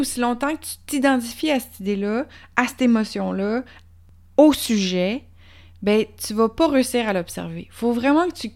aussi longtemps que tu t'identifies à cette idée-là, à cette émotion-là, au sujet, ben tu vas pas réussir à l'observer. Faut vraiment que tu